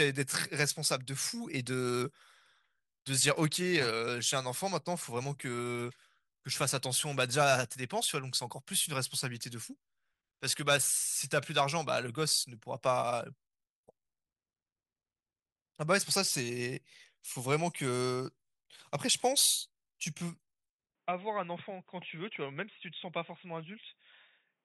d'a- d'être responsable de fou et de, de se dire, ok, euh, j'ai un enfant maintenant, faut vraiment que, que je fasse attention, bah, déjà à tes dépenses, tu vois, donc c'est encore plus une responsabilité de fou. Parce que, bah, si t'as plus d'argent, bah, le gosse ne pourra pas. Ah, bah, ouais, c'est pour ça, c'est, faut vraiment que. Après, je pense, tu peux avoir un enfant quand tu veux, tu vois, même si tu te sens pas forcément adulte.